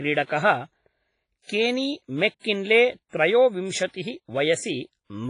क्रीडकः Kenny McKinley त्रयोविंशतिः वयसि